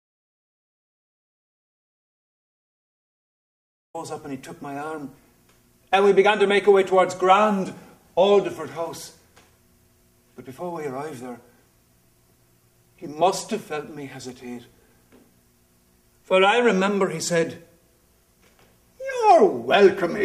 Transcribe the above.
rose up and he took my arm, and we began to make our way towards grand Alderford House. But before we arrived there, he must have felt me hesitate. For I remember he said, You're welcome